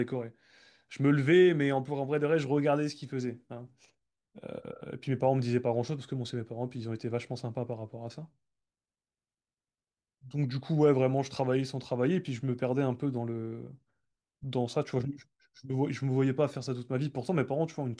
décorer. Je me levais, mais en, pour, en vrai de vrai, je regardais ce qu'ils faisaient. hein. Euh, puis mes parents me disaient pas grand-chose, parce que bon, c'est mes parents, puis ils ont été vachement sympas par rapport à ça. Donc du coup, ouais, vraiment, je travaillais sans travailler, et puis je me perdais un peu dans le... Dans ça, tu vois, je, je, me voy- je me voyais pas faire ça toute ma vie. Pourtant, mes parents, tu vois, ont une